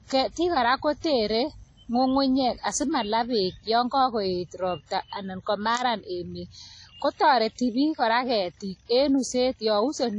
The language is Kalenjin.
Ketik koraa kotere ngungunyek asimala beek yon kokoyet roptaa anan komaran emet kotoreti bik koraa ketik en uset yon use